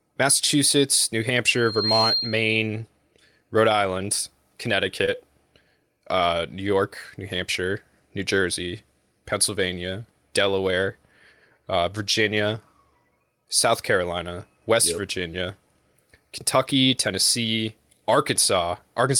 Massachusetts, New Hampshire, Vermont, Maine, Rhode Island, Connecticut, uh, New York, New Hampshire, New Jersey, Pennsylvania, Delaware, uh, Virginia, South Carolina, West yep. Virginia, Kentucky, Tennessee, Arkansas. Arkansas